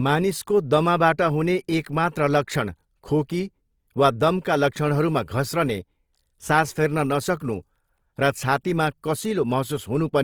मानिसको दमाबाट हुने एक मात्र लक्षण खोकी वा दमका लक्षणहरूमा घस्रने, सास फेर्न नसक्नु र छातीमा कसिलो महसुस हुनु